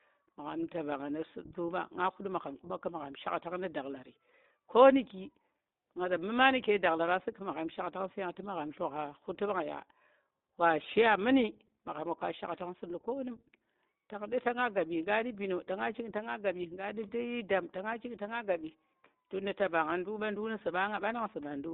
magham nu̱ taɓa nga su ndu̱k ɓa ngg ghut magham ku̱ shaktang nu̱ ndaklari ko nu̱ ki ngg za mu̱ ma nu̱kendaklara si ku̱ magham shaktang si yang tu̱ magham nugha khuti bang ya wa shiya mu̱ni magham wa ka shiktang si mu̱ konu̱m tang ndu̱ tangu gaɓi nga du̱ bino ta nga ching ta nga gaɓi nga ndi dai dam ta nga ching gaɓi ta nga tun nu̱ taaba ngg nu̱ ndu̱k ɓa ndu̱k nu̱ su̱ɓa nga ɓa nang su̱ɓa ndu̱k